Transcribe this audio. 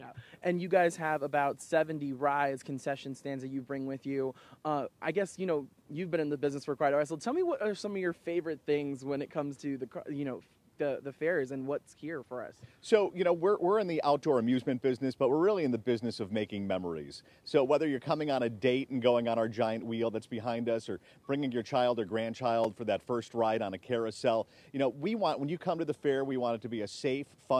Yeah. And you guys have about 70 rides, concession stands that you bring with you. Uh, I guess, you know, you've been in the business for quite a while. So tell me what are some of your favorite things when it comes to the you know the, the fair is and what's here for us. So, you know, we're, we're in the outdoor amusement business, but we're really in the business of making memories. So, whether you're coming on a date and going on our giant wheel that's behind us, or bringing your child or grandchild for that first ride on a carousel, you know, we want, when you come to the fair, we want it to be a safe, fun